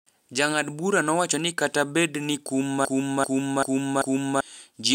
Jang'ad bura nowacho ni kata bed ni kum mar jii